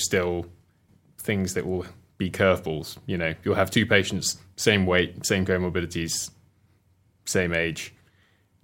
still things that will be curveballs. You know, you'll have two patients, same weight, same comorbidities, same age.